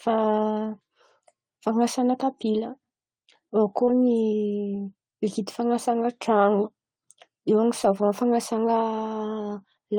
fanasana kapila bôko ny zy fanasan̈a tran̈o, eo ny savon fan̈asan̈a